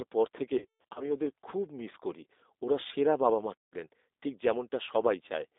পর থেকে আমি ওঁদের খুব মিস করি। ওঁরা সেরা বাবা মা ছিলেন, ঠিক যেমনটা সবাই চায়।